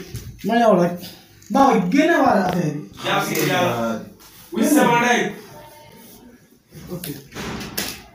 eh, ok